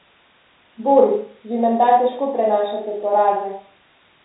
Boris, vi menda težko prenašate poraze.